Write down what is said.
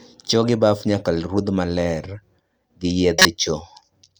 Choo gi baf nyaka rudh maler gi yedhe choo